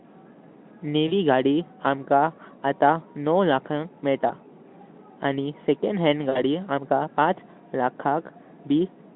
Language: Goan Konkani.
नवी गाडी आमका आत नऊ लाखिक मेवता। आनि सेकंड हैंड गाडी आमका पाच लाखांग भी